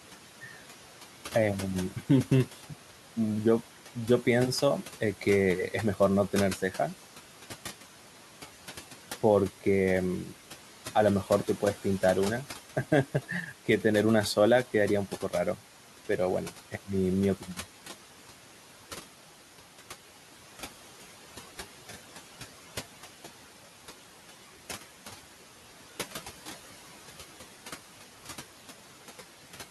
Em, yo, yo pienso eh, que es mejor no tener cejas porque mm, a lo mejor te puedes pintar unas, que tener una sola quedaría un poco raro, pero bueno, es mi, mi opinión.